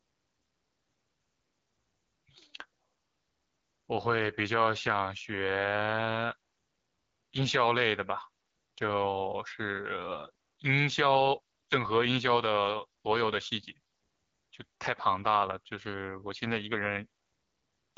我会比较想学营销类的吧，就是营销，整合营销的所有的细节，就太庞大了，就是我现在一个人